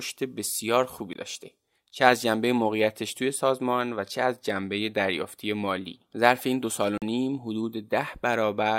رشد بسیار خوبی داشته چه از جنبه موقعیتش توی سازمان و چه از جنبه دریافتی مالی ظرف این دو سال و نیم حدود ده برابر